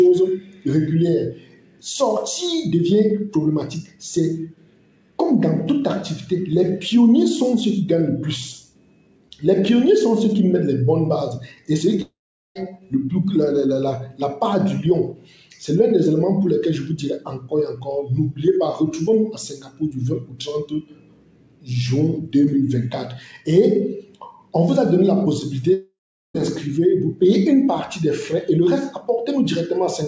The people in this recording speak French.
choses régulières. Sortie devient problématique. C'est comme dans toute activité, les pionniers sont ceux qui gagnent le plus. Les pionniers sont ceux qui mettent les bonnes bases et ceux qui taille le plus, la, la, part du lion. C'est l'un des éléments pour lesquels je vous dirais encore et encore, n'oubliez pas, retrouvons à Singapour du 20 au 30 juin 2024. Et on vous a donné la possibilité, inscrivez, vous payez une partie des frais et le reste, apportez-nous directement à